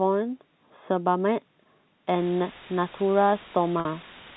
Sebamed and Na Natura Stoma